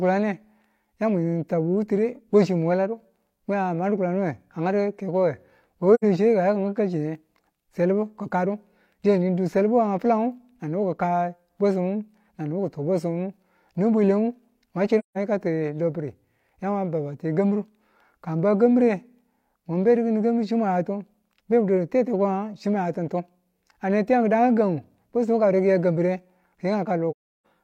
di̱kulanne yamu tau bauti̱re wachi mu weladu mwi a madu dịkulanduwe a ngadu kekowe bawu lweshiye ka yaku ngau kalchinge selibu ki kadu dine nidu selibu we nga fi̱lan ngu nan nibu ki̱ka bwesimu nan nibu ki̱to bwesimu yinu bwelenu mwan chiru yikatu lobi̱ri yamwa baba te kambịru ka nba kambi̱re mu bedikinin kambi̱ru chimwa yatu be muba tete ko nga chimayatu ng tu anewe tiyan ki̱dan ngu ki̱kan ngu bwesi̱mu ka aya kambi̱re ki yikan ka loko